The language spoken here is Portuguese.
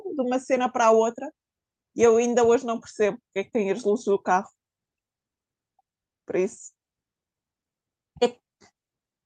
de uma cena para a outra, e eu ainda hoje não percebo porque é que tem as luzes do carro, por isso. É